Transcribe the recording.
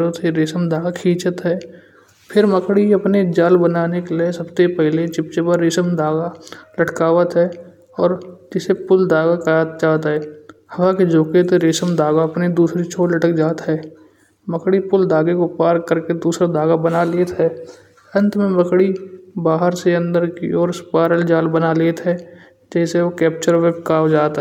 से रेशम धागा खीचत ह फिर मकड़ी अपना जाल बनाने क लिए सबते पहले चिपचिपा रेशम धागा लटकावत ह और इसे पुल धागा खा जात ह। हवा के झोंके ते रेशम धागा दूसरी चोर लटक जात ह। मकड़ी पुल धागे को पार करके दुसरा धागा बना लेत ह। अंत में मकड़ी बाहर से अंदर की और स्पाइरल जाल बना लेत ह। जैसे वो कैप्चर बर्ग खा जात